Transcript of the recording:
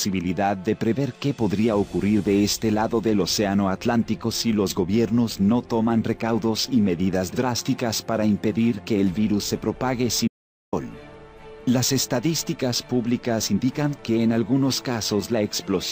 posibilidad de prever qué podría ocurrir de este lado del Océano Atlántico si los gobiernos no toman recaudos y medidas drásticas para impedir que el virus se propague sin control. Las estadísticas públicas indican que en algunos casos la explosión